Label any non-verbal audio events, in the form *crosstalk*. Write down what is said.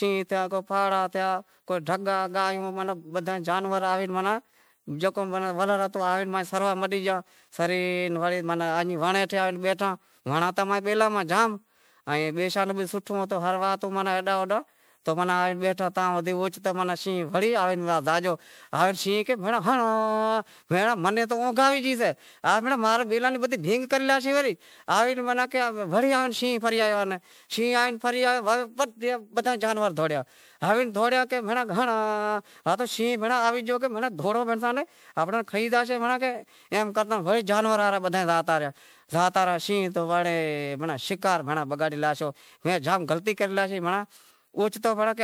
شینہں تھیا، پھاڑا تھیا، ڈھگا، گائیں ماناں جانور جیکو آہی سروا مٹی گیا، سرے وڑے وونڑ ہیٹھا آئے بیٹھا ونڑ تو بیلاں ماہ جام تو *unintelligible* بھی شوٹھو ہتو ماناں ہیڈاں ہوڈاں بیٹھا تاں اوچتو وڑی شینہں آوے جاگیو، شینہں کہے بھینڑاں ہنڑاں منے تو بھینڑاں اونگھ آوے گئی شے ہا تو ماں رے بیلاں ری بدہی بھینگ کرے لاشیں ری، آوے ناں وڑی آوے شینہں پھری آیو۔ شینہں پھری آویو تو بدھا ئی جانور دہوڑیا۔ ہنڑاں بھینڑاں شینہں آوی گیو دوڑو، بھنڑساں نیں آپاں نیں کھائی زاشے، ایم کرتا وڑے جانور بدہا ئی زاتا رہیا۔ زاتا رہیا، شینہں تو وڑے بھینڑاں شکار تو وڑے بگاڑی لاشو، میں جام گلتی کرے لاشی بھینڑاں۔ اوچتو